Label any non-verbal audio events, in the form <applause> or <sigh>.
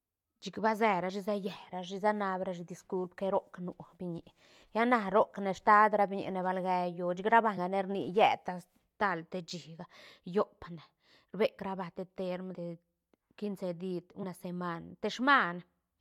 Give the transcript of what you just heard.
chic ba se rashi se lle rashi se nab rashi disculp que rooc nu biñi lla na roc ne staat biñi gane bal gee yo chic ra banga rni lletta stal de shiïga llopne rvec ra banga te teerm te <hesitation> quince dia una seman te smaan.